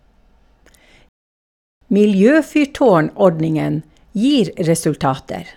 Miljøfyrtårn-ordningen gir resultater.